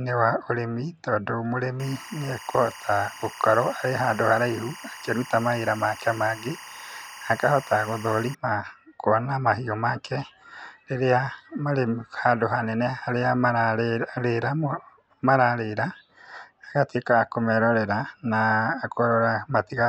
wa ũrĩmi, tondũ mũrĩmi nĩ ekũhota gũkorwo e handũ haraihu akĩruta mawĩra make mangĩ, na akahota gũthũrima kuona mahiũ make rĩrĩa marĩ handũ hanene harĩa mararĩra, ĩgatuĩka ya kũmerorera na kũrora matigatuĩke